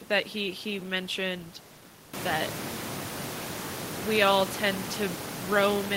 that he he mentioned that we all tend to roam